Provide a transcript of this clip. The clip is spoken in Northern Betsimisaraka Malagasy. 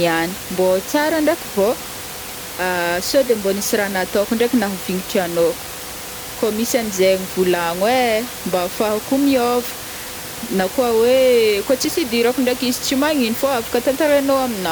niniany, mbô tsara ndraiky vô, sode mbô nisy raha nataoko ndraiky nahavignitry anô? Kô misy anzengy volagno ai mba afahako miôva, na koa oe ko ô tsisy idirako ndraiky izy tsy magnino fô afaka tantarainô amina